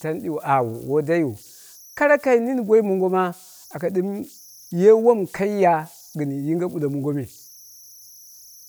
ɗiltan ɗɨu an wo kara kai nini boimongo ma aka ɗɨm ye wom kai ya gɨn yinge ɓullo mongo me